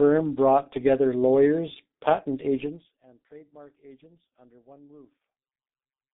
firm brought together lawyers, patent agents and trademark agents under one roof.